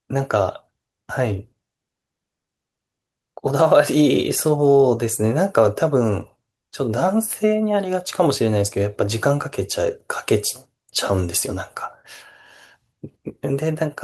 なんか、はい、こだわり、そうですね。なんか多分、ちょっと男性にありがちかもしれないですけど、やっぱ時間かけちゃ、かけちゃうんですよ、なんか。で、なん